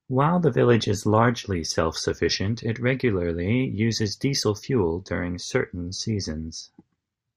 While the village is largely self-sufficient, it regularly uses diesel fuel during certain seasons.